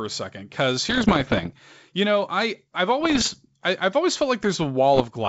a second, because here's my thing. You know, I I've always I, have always felt like there's a wall of